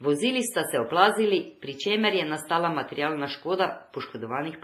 Vozili sta se oplazili, pri čemer je nastala materialna škoda, poškodovanih